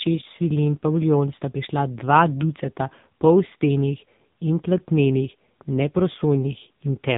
bleščeč svilen paviljon sta prišla dva ducata polstenih in platnenih, neprosojnih in